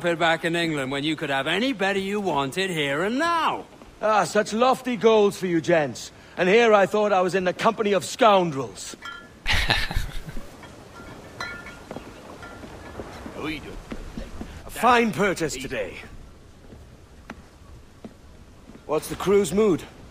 back in England when you could have any better you wanted here and now. Ah, such lofty goals for you gents. And here I thought I was in the company of scoundrels. A fine purchase today. What's the crew's mood?